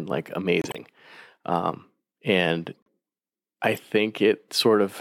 like amazing. Um, and I think it sort of